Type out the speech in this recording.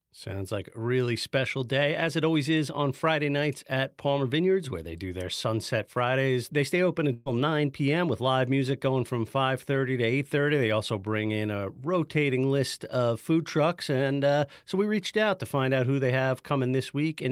Sounds like a really special day, as it always is on Friday nights at Palmer Vineyards, where they do their Sunset Fridays. They stay open until 9 p.m. with live music going from 5:30 to 8:30. They also bring in a rotating list of food trucks, and uh, so we reached out to find out who they have coming this week, and